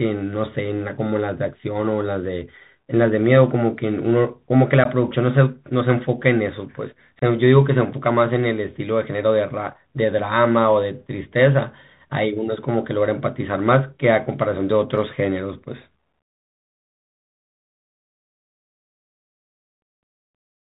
que en, no sé, en la- como en las de acción o en las de, en las de miedo, como que en uno, como que la producción no se, no se enfoca en eso, pues. O sea, yo digo que se enfoca más en el estilo de género de, ra- de drama o de tristeza hay unos como que logra empatizar más que a comparación de otros géneros, pues.